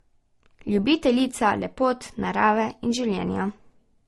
Ljubiteljica lepot narave in življenja.